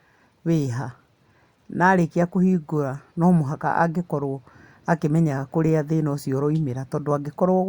wĩha, na arĩkia kũhingũra no mũhaka angĩkorwo akĩmenya kurĩa thĩna ũcio ũraumĩra tondũ angĩkorwo